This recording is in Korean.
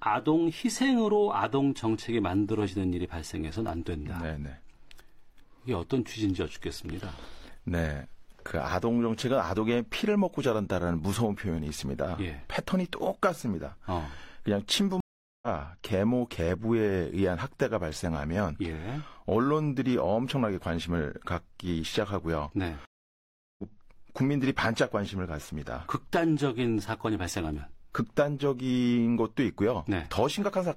아동 희생으로 아동 정책이 만들어지는 일이 발생해서는 안 된다. 네네. 네. 이게 어떤 취지인지 여쭙겠습니다. 네. 그 아동 정책은 아동의 피를 먹고 자란다라는 무서운 표현이 있습니다. 예. 패턴이 똑같습니다. 어. 그냥 친부모가 아니라 계모 계부에 의한 학대가 발생하면 예. 언론들이 엄청나게 관심을 갖기 시작하고요. 네. 국민들이 반짝 관심을 갖습니다. 극단적인 사건이 발생하면 극단적인 것도 있고요. 네. 더 심각한